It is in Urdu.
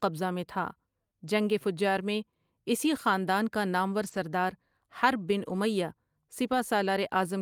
قبضہ میں تھا، جنگ فجار میں اسی خاندان کا نامور سردار حرب بن امیہ سپہ سالار اعظم